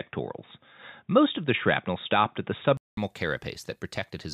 pectorals. Most of the shrapnel stopped at the subdermal carapace that protected his